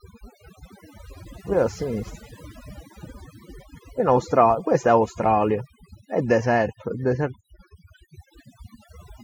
Guida a sinistra. In Australia. Questa è Australia. È deserto, è deserto.